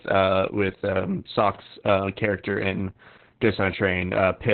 uh, with um, Sock's uh, character in Ghost on Train, uh, Pip,